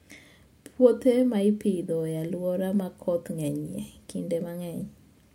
Puothe ma ipidho e alwora ma koth ng'enyie, kinde mang'eny